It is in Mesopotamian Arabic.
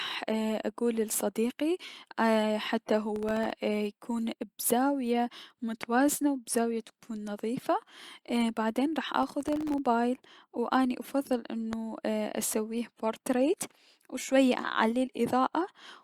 راح اكول لصديقي حتى هو يكون ا بزاوية اتكون متوازنة و بزاوية اتكون نظيفة و اني افضل انو اسويه بورتريت و شوية اعلي الأضاعة